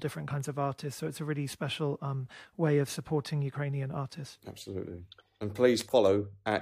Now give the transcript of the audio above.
different kinds of artists. So it's a really special way of supporting Ukrainian artists. Absolutely. And please follow at